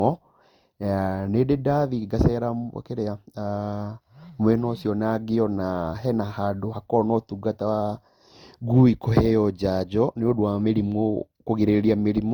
nĩ ndĩ ndathiĩ ngacera mwena ũcio na ngĩona hena handũ hakoragwo notungata ngui kũheeo njanjo nĩũndũ wakũgirĩrĩria mĩrimũ,